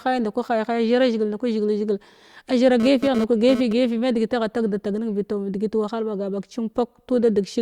ja’i ndakwi ha’i ha’i a zhara zhigil a zhara gefiyagh ndaku gefi gefi me. Degit agha da tag da tag nen bi toh degit wahal ɓaga ba chimtakw tuda deg shig